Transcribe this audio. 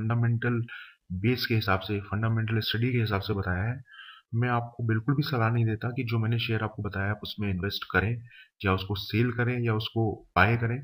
fundamental base के हिसाब से फंडामेंटल स्टडी के हिसाब से बताया है मैं आपको बिल्कुल भी सलाह नहीं देता कि जो मैंने शेयर आपको बताया आप उसमें इन्वेस्ट करें या उसको सेल करें या उसको बाय करें